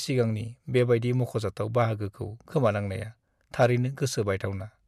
सिगांनि बेबायदि मख'जाथाव बाहागोखौ खोमानांनाया थारैनो गोसो बायथावना।